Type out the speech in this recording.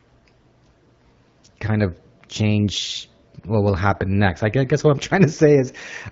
kind of change what will happen next i guess what i'm trying to say is